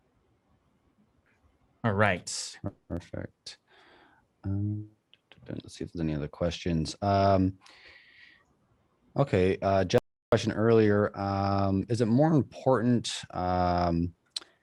All right. Perfect. Um, let's see if there's any other questions. Um, okay. Uh, Jeff question earlier. Um, is it more important? Um,